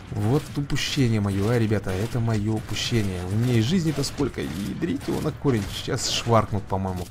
Вот упущение мое, а, ребята, это мое упущение. У меня и жизни-то сколько, ядрить его на корень. Сейчас шваркнут, по-моему,